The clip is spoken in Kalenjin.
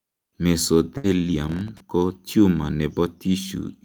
mesothelium ko tumor nebo tissue